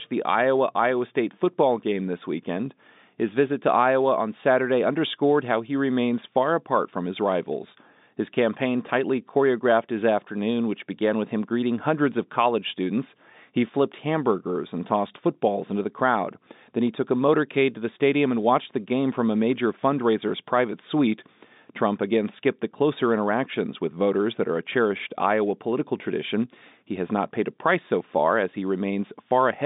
the Iowa Iowa State football game this weekend. His visit to Iowa on Saturday underscored how he remains far apart from his rivals. His campaign tightly choreographed his afternoon, which began with him greeting hundreds of college students. He flipped hamburgers and tossed footballs into the crowd. Then he took a motorcade to the stadium and watched the game from a major fundraiser's private suite. Trump again skipped the closer interactions with voters that are a cherished Iowa political tradition. He has not paid a price so far as he remains far